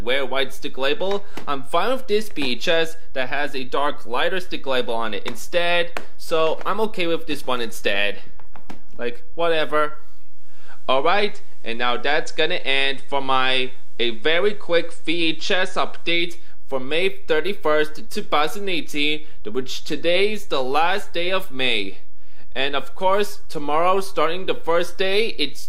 rare white stick label. I'm fine with this VHS that has a dark lighter stick label on it instead, so I'm okay with this one instead. Like, whatever. Alright, and now that's gonna end for my a very quick VHS update from May 31st to 2018, which today is the last day of May. And of course, tomorrow, starting the first day, it's